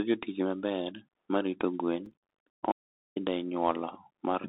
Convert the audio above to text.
jotich maber marito gwen shida e nyuolo mar